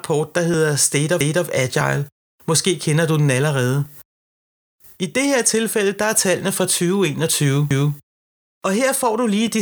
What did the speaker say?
rapport, der hedder State of Agile. Måske kender du den allerede. I det her tilfælde, der er tallene fra 2021. Og her får du lige de